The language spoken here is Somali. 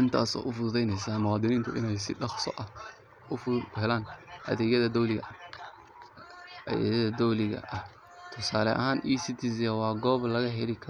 taasoo u fududeynaysa muwaadiniinta inay si dhakhso ah oo fudud u helaan adeegyada dowliga ah. Tusaale ahaan, eCitizen waa goob laga heli